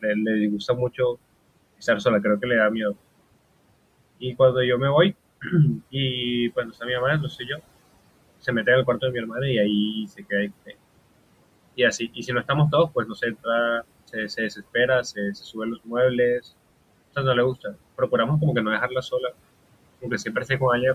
le, le disgusta mucho estar sola, creo que le da miedo. Y cuando yo me voy, y pues no está mi mamá, no soy yo. se mete al cuarto de mi hermana y ahí se queda. este, Y así, y si no estamos todos, pues no sé, entra, se, se desespera, se, se sube los muebles, o sea, no le gusta. Procuramos como que no dejarla sola, aunque siempre esté con alguien